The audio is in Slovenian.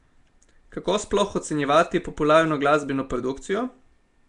Kako sploh ocenjevati popularno glasbeno produkcijo?